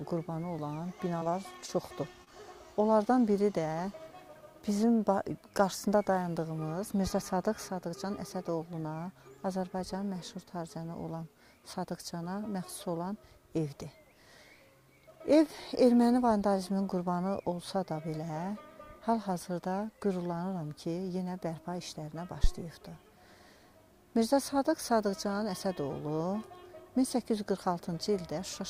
qurbanı olan binalar çoxdur. Onlardan biri də bizim qarşısında dayandığımız Mirzə Sadıq Sadıqcan Əsədoğluna, Azərbaycan məşhur tarzəni olan Sadıqcana məxsus olan evdir. Ev erməni vandalizmin qurbanı olsa da belə, Hal-hazırda qürurlanıram ki, yenə bərpa işlərinə başlayıbdır. Mirzə Sadıq Sadıqcan Əsədoğlu 1846-cı ildə Şuşa